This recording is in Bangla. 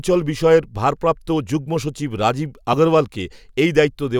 বিষয়ের, ভারপ্রাপ্ত যুগ্মসচিব, রাজীব, আগরওয়ালকে, এই দায়িত্ব